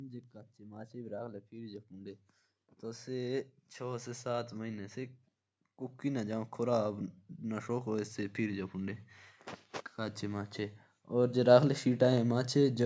जैसे अगर हम कच्ची मछली को फ्रीज में रखेंगे। तो वो कम से कम सात महीने तक खाने लायक रहेगी और अगर पकी हुई मछली